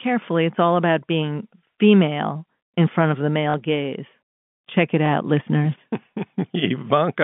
carefully, it's all about being female in front of the male gaze. Check it out, listeners. Ivanka